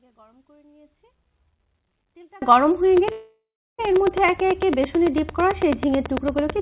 গরম করে নিয়েছি তেলটা গরম হয়ে গেলে এর মধ্যে একে একে বেসনে ডিপ করা সেই ঝিঙের টুকরোগুলোকে